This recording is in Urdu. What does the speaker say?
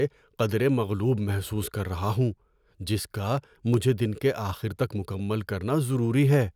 قدرے مغلوب محسوس کر رہا ہوں جس کا مجھے دن کے آخر تک مکمل کرنا ضروری ہے۔